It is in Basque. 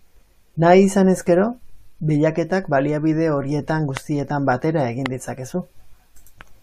Nahi izanez gero, bilaketak baliabide horietan guztietan batera egin ditzakezu.